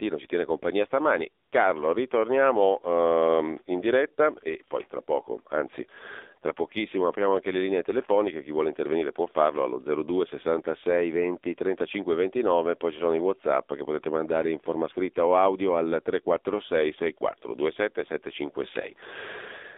ci tiene compagnia stamani. Carlo, ritorniamo uh, in diretta e poi tra poco, anzi tra pochissimo apriamo anche le linee telefoniche, chi vuole intervenire può farlo allo 02 66 20 35 29, poi ci sono i Whatsapp che potete mandare in forma scritta o audio al 346 64 27 756.